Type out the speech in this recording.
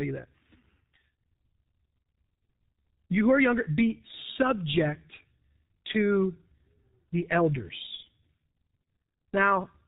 you that. You who are younger, be subject to the elders. Now,